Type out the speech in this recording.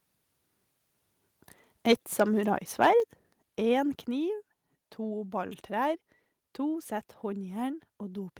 Et samuraisverd, en kniv, to balltrær, to sett håndjern og